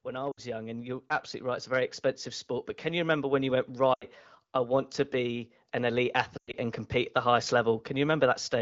when I was young, and you're absolutely right. It's a very expensive sport. But can you remember when you went, right, I want to be an elite athlete and compete at the highest level? Can you remember that